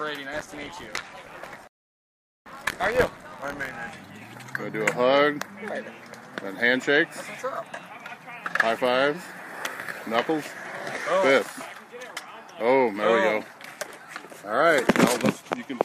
Brady. Nice to meet you. How are you? I'm Gonna do a hug. Right. Then handshakes. High fives. Knuckles. Oh. Oh, there oh. we go. Oh. All right, now you can